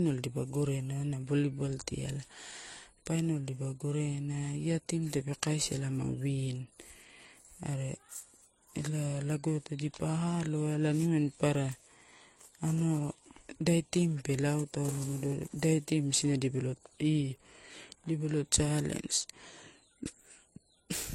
elipa gorena ena volleyball tialai, final dipa gorena iah team tape kaisia ela ma win. Are ela, lago tadipa aloa ela nimani papara, anua, idai team pe lautauloma idai team isina dipalo io dipalo challenge.